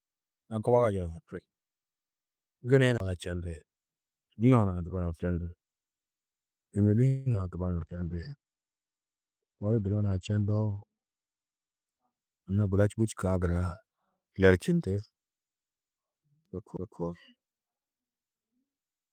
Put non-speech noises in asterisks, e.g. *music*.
Yina kobuba yuhati, ginni hunã dubana čendi, *unintelligible* hunã dubana čendi, *unintelligible* hunã dubana čendi. Goni dubana čendoo anna guda čû bu čûkã gunna yerčindi to koo.